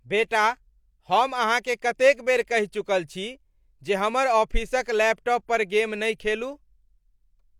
बेटा, हम अहाँकेँ कतेक बेर कहि चुकल छी जे हमर ऑफिसक लैपटॉप पर गेम नहि खेलू?